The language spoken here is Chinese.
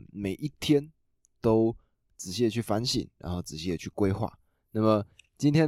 每一天都仔细的去反省，然后仔细的去规划。那么今天